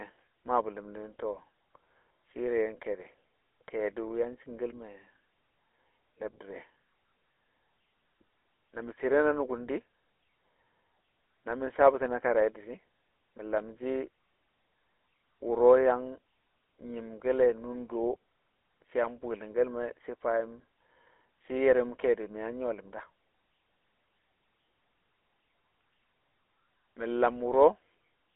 mmaa bu̱ li̱m di̱, shi̱ ye̱r ye̱ nke̱e̱di̱, ke̱e̱di̱ wṵ yang cingkel me̱ lebdi̱r e̱. Na mi̱ cere na nukun di̱, na mi̱ nsaabṵti̱ na karayatti̱ di̱, mi̱ lamshi̱ wṵro̱ yang nyi̱mke̱le̱ nundo shi yang bwi̱i̱ngke̱l me̱ shi̱ faa yṵm shi̱ yer yi̱m ke̱e̱di̱ mi̱ yang nyṵwa li̱mda. Mi̱ nlam wṵro̱